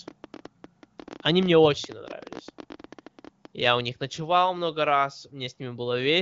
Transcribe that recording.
Они мне очень нравились. Я у них ночевал много раз, мне с ними было